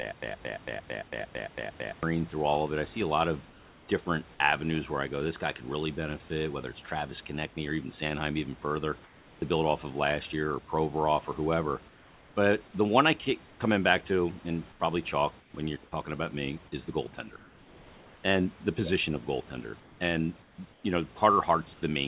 staff. brain through all of it, I see a lot of different avenues where I go, this guy could really benefit, whether it's Travis Konecny or even Sanheim even further to build off of last year or Provorov or whoever. But the one I keep coming back to, and probably chalk when you're talking about me, is the goaltender and the position of goaltender. And, you know, Carter Hart's the main